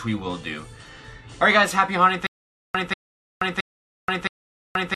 we will do. Alright, guys, happy haunting. Thank